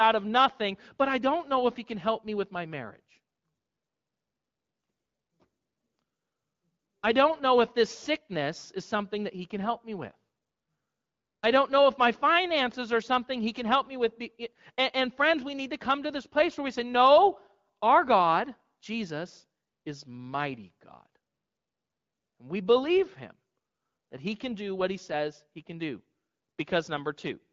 out of nothing, but I don't know if he can help me with my marriage. I don't know if this sickness is something that He can help me with. I don't know if my finances are something He can help me with. And, friends, we need to come to this place where we say, No, our God, Jesus, is mighty God. And we believe Him that He can do what He says He can do. Because number two,